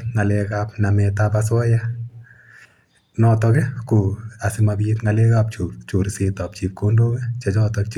ng'alek ap nametap asoya notok ko asimapit ng'alek ap chorset ap chepkondok che chotok che